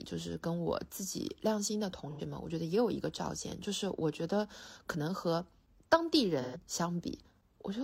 就是跟我自己亮心的同学们，我觉得也有一个照见。就是我觉得可能和当地人相比，我觉得